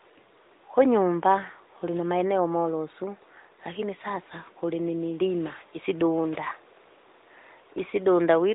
Kunyumba, kilinamaeneo molosu, lakini sasa, kulinimilima, isidunda, isidunda